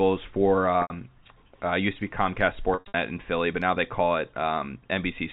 Eagles for um, uh, used to be Comcast Sportsnet in Philly, but now they call it um, NBC